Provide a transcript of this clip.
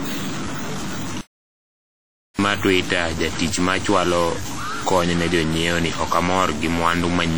mar twita jatich ma chwalo kony ne jonyiewo ni ok amor gi mwandu